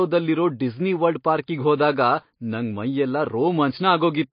ಒರ್ಲ್ಯಾಂಡೊದಲ್ಲಿರೋ Disney World ಪಾರ್ಕಿಗ್ ಹೋದಾಗ ನಂಗ್ ಮೈಯೆಲ್ಲ ರೋಮಾಂಚ್ನ ಆಗೋಗಿತ್ತು.